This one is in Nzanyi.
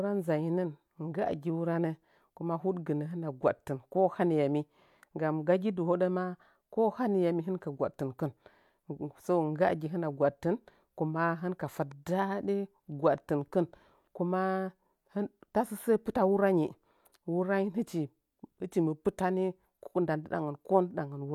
wuna nzanyi nɨn nggaagi wuranə kuma hudəɨnə hɨnəa gwadtɨn ko hanayami nggani gahgi di hodə maa ko hanayalhi hɨn ka gwadtiukin so gaago hinəa gwadtɨn kuma hɨn ka ɗa daaɗe gwadtɨnkɨn kuma hɨn-tasə səə pɨta wurainggi wuraing hɨdin – hɨchin pitani nda ndɨdangən ko ndɨɗangən